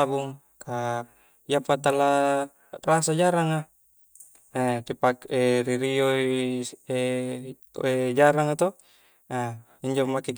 sabung ka iyapa tala akrasa jaranga ri pake i ri rio i jaranga to injo make